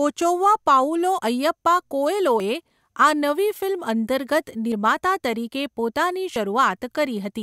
Kochouva Paulo Ayyappa કોએલોએ આ નવી ફિલ્મ અંતર્ગત નિર્માતા તરીકે પોતાની શરૂઆત કરી હતી.